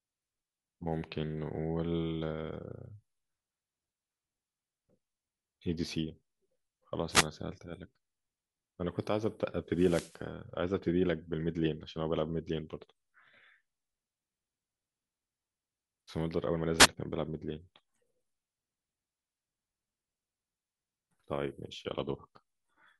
ممكن نقول اي دي سي خلاص انا سألتها لك انا كنت عايز أبت- ابتدي لك آه، عايز ابتدي لك بالميد لين عشان هو بيلعب ميد لين برضه سمودلر اول ما نزل كان بيلعب ميد لين طيب ماشي يلا دورك